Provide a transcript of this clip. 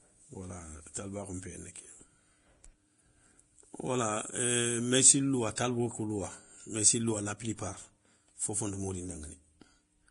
wala talibakhou npéyé na kéya. Wala é meyssi louwa talibo kou louwa, méyssi louwa la plupart fofonta modi ndanga néyi,